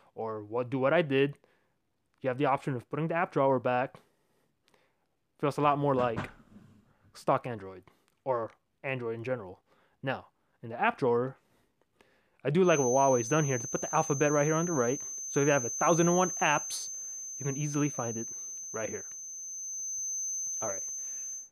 or what do what I did, you have the option of putting the app drawer back. Feels a lot more like stock Android or Android in general. Now, in the app drawer, I do like what Huawei's done here to put the alphabet right here on the right. So if you have 1001 apps, you can easily find it right here. All right.